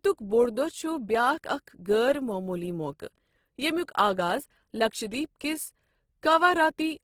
رتیبُک بوٚڑ دۄہ چھُ بیاکھ اکھ غٲر معموٗلی موقعہٕ ییٚمیُک آغاز لکشدیپ کِس کاواراتی